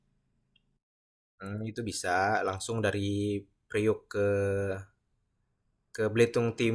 Hmm, itu bisa langsung dari Priok ke ke Belitung